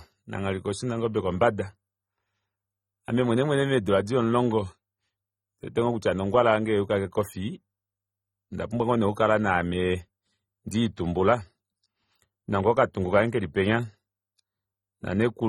nanghali koshi nangobe kombada ame mwene mwene meedula dili omulongo ondiwete ngoo kutya nongwala yange oya yuka kekofi ondapumbwa ngoo nee okukala naame ndelitumbula ndina ngoo okatungu kange keli penya nanekulu